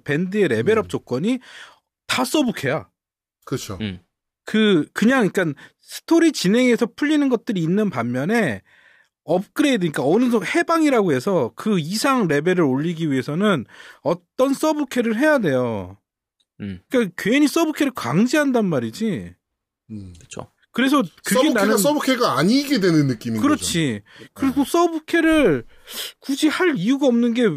밴드의 레벨업 음. 조건이 다 서브키야. 그렇죠. 음. 그 그냥 그러니까 스토리 진행에서 풀리는 것들이 있는 반면에 업그레이드 그러니까 어느 정도 해방이라고 해서 그 이상 레벨을 올리기 위해서는 어떤 서브캐를 해야 돼요. 음. 그러니까 괜히 서브캐를 강제한단 말이지. 그렇죠. 그래서 그게 서브캐가 나는 서브캐가 아니게 되는 느낌인 그렇지. 거죠. 그리고 네. 서브캐를 굳이 할 이유가 없는 게